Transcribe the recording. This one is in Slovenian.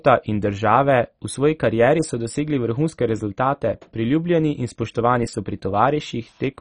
in države, v svoji karieri so dosegli vrhunske rezultate, priljubljeni in spoštovani so pri tovariših,